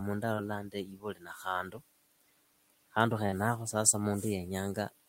mundu alolandi iwe uli na khandu. khandu khenakho sasa mundu yenya